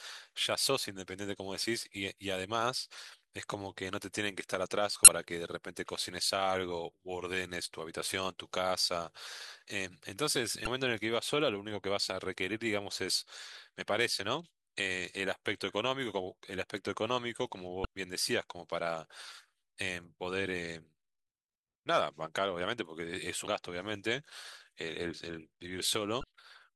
ya sos independiente, como decís, y, y además es como que no te tienen que estar atrás, como para que de repente cocines algo o ordenes tu habitación, tu casa. Eh, entonces, en momento en el que vivas sola, lo único que vas a requerir, digamos, es, me parece, ¿no? Eh, el aspecto económico, como el aspecto económico, como vos bien decías, como para eh, poder eh, nada, bancar, obviamente, porque es gasto, obviamente el, el- el vivir solo,